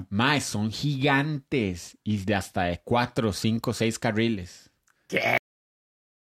más son gigantes y de hasta de cuatro, cinco, seis carriles. ¿Qué? Chile!